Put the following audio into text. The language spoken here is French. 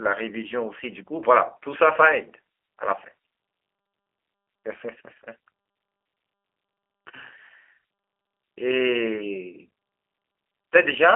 la révision aussi. Du coup, voilà, tout ça, ça aide à la fin. Et T'es déjà